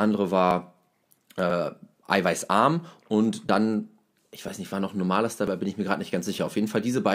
andere war äh, eiweißarm und dann ich weiß nicht, war noch ein normales dabei, bin ich mir gerade nicht ganz sicher. Auf jeden Fall diese beiden